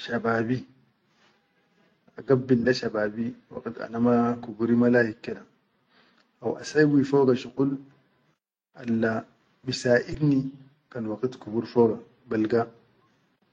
shababi a gabbil le shababi waqit ana ma kubur ma layik ke da haw assayi foga shuqul al bisaʼidni kan waqit kubar foga balga